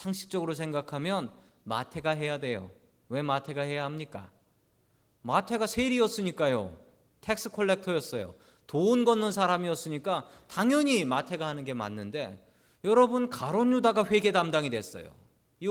상식적으로 생각하면 마태가 해야 돼요. 왜 마태가 해야 합니까? 마태가 세리였으니까요. 텍스 콜렉터였어요. 돈 걷는 사람이었으니까 당연히 마태가 하는 게 맞는데 여러분 가론 유다가 회계 담당이 됐어요. 이